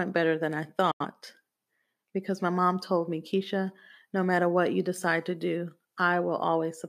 went better than I thought because my mom told me, Keisha, no matter what you decide to do, I will always